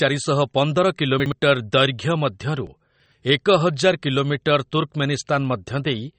ଚାରି ଶହ ପନ୍ଦର କିଲୋମିଟର ଦୈର୍ଘ୍ୟ ମଧ୍ୟରୁ ଏକ ହଜାର କିଲୋମିଟର ତୁର୍କମେନିସ୍ତାନ ମଧ୍ୟ ଦେଇ